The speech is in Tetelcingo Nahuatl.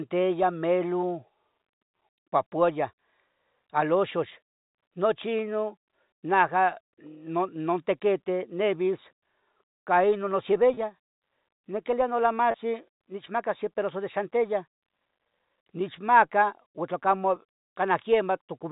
xantiyah, melun, papuayah, aloxox, nochi inun, najah no, nontequite nevis, ca inun. nochi viya, nequilia nolamatzin, nichmaca se perazo de xantiyah, nichmaca o tlacamo canah quiemah tocoviyah